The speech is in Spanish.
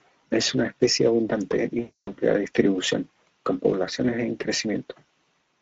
Es una especie abundante y amplia distribución, con poblaciones en crecimiento.